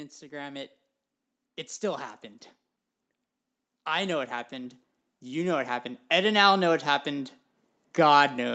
Instagram it, it still happened. I know it happened. You know it happened. Ed and Al know it happened. God